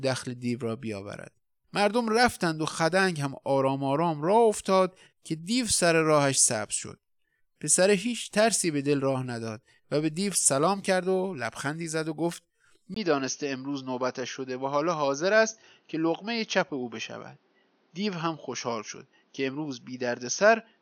دخل دیو را بیاورد مردم رفتند و خدنگ هم آرام آرام راه افتاد که دیو سر راهش سبز شد پسر هیچ ترسی به دل راه نداد و به دیو سلام کرد و لبخندی زد و گفت میدانسته امروز نوبتش شده و حالا حاضر است که لقمه چپ او بشود دیو هم خوشحال شد که امروز بی درد سر